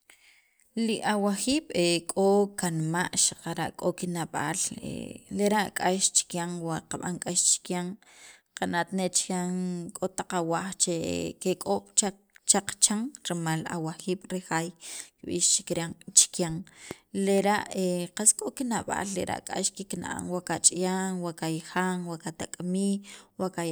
li awajiib' e k'o kanma' xaqara' k'o kinab'aal lera' k'ax chikyan wa qab'an k'ax chikyan qana't ne chan k'o taq awaj che kek'ob' cha qachan rimal e awajiib' re jaay kib'iix chikran chikyan, lera' qas k'o kinab'al lera' k'ax kikna'an wa kach'ayan wa kayajan wa katak'mij wa